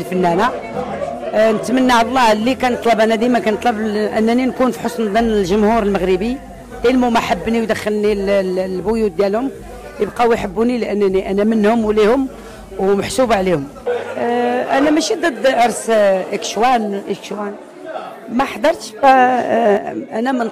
الفنانه أه، نتمنى على الله اللي كنطلب انا ديما كنطلب انني نكون في حسن ظن الجمهور المغربي علمه ما حبني ودخلني البيوت ديالهم يبقاو يحبوني لانني انا منهم وليهم ومحسوبه عليهم أه، انا ماشي ضد عرس اكشوان اكشوان ما حضرتش آه، انا من